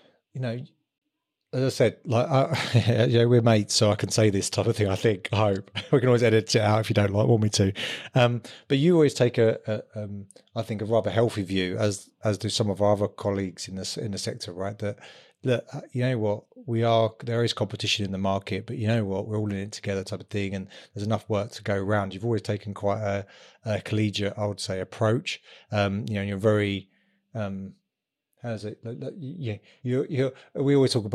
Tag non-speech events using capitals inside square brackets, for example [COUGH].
you know as I said, like [LAUGHS] yeah, we're mates, so I can say this type of thing. I think, I hope [LAUGHS] we can always edit it out if you don't like want me to. Um, but you always take a, a um, I think, a rather healthy view, as as do some of our other colleagues in this in the sector, right? That that uh, you know what we are, there is competition in the market, but you know what, we're all in it together, type of thing, and there's enough work to go around. You've always taken quite a, a collegiate, I would say, approach. Um, you know, you're very um, as it, like, like, yeah, you, you. We always talk